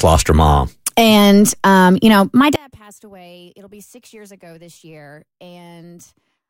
lost her mom. And, um, you know, my dad passed away. It'll be six years ago this year. And